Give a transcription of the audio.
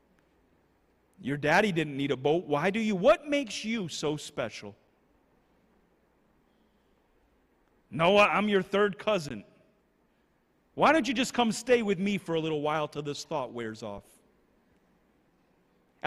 Your daddy didn't need a boat. Why do you? What makes you so special? Noah, I'm your third cousin. Why don't you just come stay with me for a little while till this thought wears off?